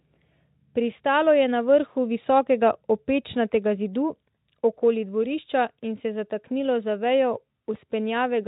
Pristalo je na vrhu visokega opečnatega zidu okoli dvorišča in se zataknilo za vejo vzpenjavega